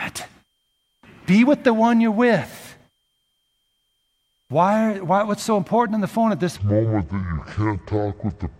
it. Be with the one you're with. Why, why, what's so important on the phone at this moment that you can't talk with the